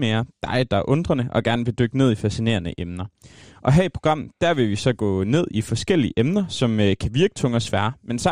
mere, dig, der er undrende og gerne vil dykke ned i fascinerende emner. Og her i programmet, der vil vi så gå ned i forskellige emner, som øh, kan virke tunge og svære, men sammen